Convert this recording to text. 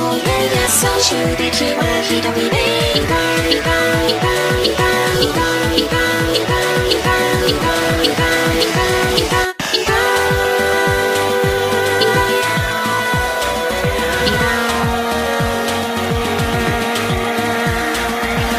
もいないや最終的は一人でいたいたいたいたいたいたいたいたいた